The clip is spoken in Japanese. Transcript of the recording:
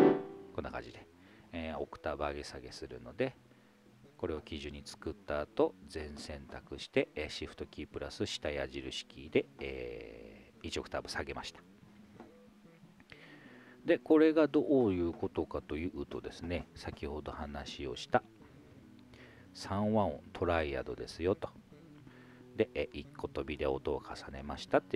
こんな感じで、えー、オクターブ上げ下げするのでこれを基準に作った後全選択して、えー、シフトキープラス下矢印キーで、えー、1オクターブ下げましたでこれがどういうことかというとですね先ほど話をした3和音トライアドですよとで1個飛びで音を重ねましたって